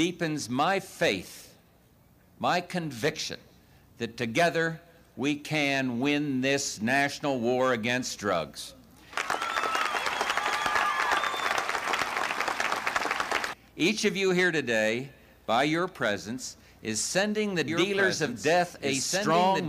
deepens my faith, my conviction that together we can win this national war against drugs. Each of you here today, by your presence, is sending the dealers of death a strong